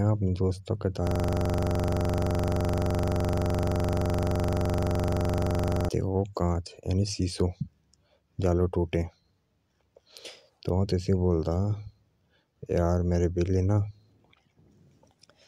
आऊ आपडे दोस्तों के दारके सिसो नटों टुटे त आऊ तिनुक बोलदा मेरे बिली